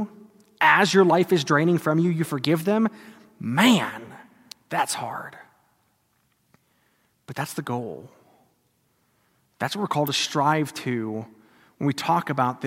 As your life is draining from you, you forgive them. Man, that's hard. But that's the goal. That's what we're called to strive to when we talk about